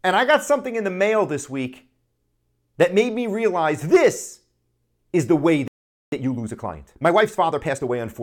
And I got something in the mail this week that made me realize this is the way that you lose a client. My wife's father passed away,